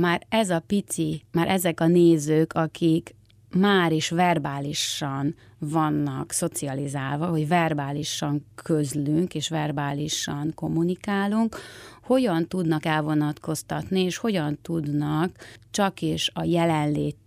már ez a pici, már ezek a nézők, akik már is verbálisan vannak szocializálva, hogy verbálisan közlünk és verbálisan kommunikálunk, hogyan tudnak elvonatkoztatni, és hogyan tudnak csak is a jelenléttel,